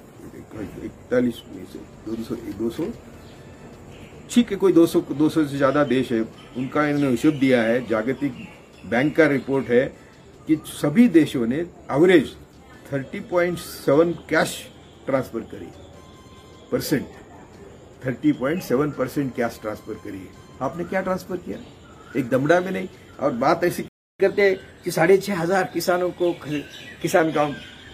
इकतालीस दो सौ ठीक है कोई 200 200 से ज़्यादा देश है उनका इन्होंने हिसाब दिया है जागतिक बैंक का रिपोर्ट है कि सभी देशों ने एवरेज 30.7 कैश ट्रांसफर करी परसेंट 30.7 परसेंट कैश ट्रांसफर करी है आपने क्या ट्रांसफर किया एक दमड़ा भी नहीं और बात ऐसी करते कि साढ़े छह हजार किसानों को किसान का